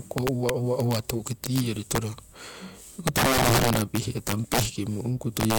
uwa uwa uwa tu'uki tiyori turong. Ongi ko koto menu honna yewoning ngawah pihetong pihkimo